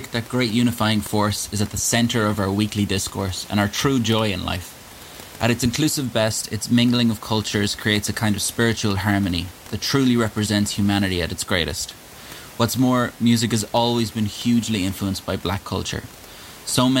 that great unifying force, is at the centre of our weekly discourse and our true joy in life. At its inclusive best, its mingling of cultures creates a kind of spiritual harmony that truly represents humanity at its greatest. What's more, music has always been hugely influenced by black culture. So many